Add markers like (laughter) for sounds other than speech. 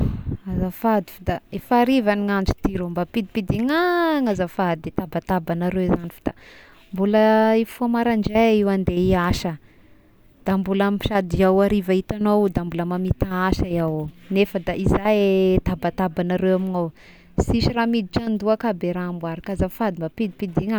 (hesitation) Azafady fy da efa hariva ny andro ty rô mba ampidimpigno agny azafady tabatabagnareo ignany fy da mbola hifoha maraindray ho andeha hiasa, da mbola sady iaho hitagnao io da mbola mamita asa iaho, nefa da izay eh tabatabagnareo amignao sihy raha miditra an-dohako aby raha amboariko azafady mba ampidimpidigno